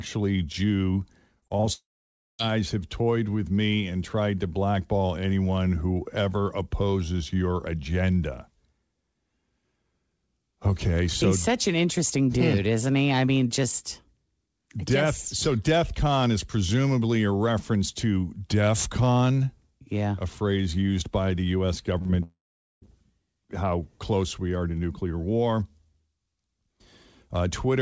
actually Jew. Also, guys have toyed with me and tried to blackball anyone who ever opposes your agenda. Okay, so he's such an interesting dude, hmm. isn't he? I mean, just Death. so Death CON is presumably a reference to DEF CON, Yeah. a phrase used by the U.S. government how close we are to nuclear war. Uh, Twitter